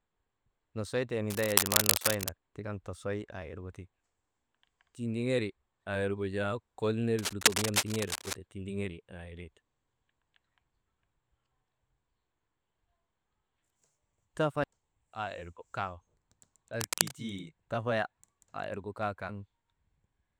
nosoy tee niday yak jaa maa nosoynad tik an tosoy aa irgu ti, tindiŋeri aa irgu jaa kol ner lutok n̰aaman niŋer guti tindiŋeri aa iri, tafaya aa irgu kaŋ kuta kijii tafaya aa irgu kaa kaŋ,